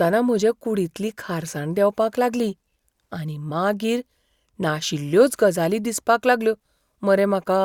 म्हजे कुडींतली खारसाण देंवपाक लागली, आनी मागीर नाशिल्ल्योच गजाली दिसपाक लागल्यो मरे म्हाका.